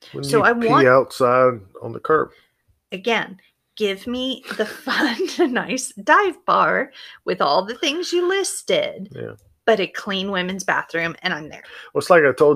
when so you I pee want outside on the curb. again. Give me the fun, nice dive bar with all the things you listed, Yeah. but a clean women's bathroom, and I'm there. Well, it's like I told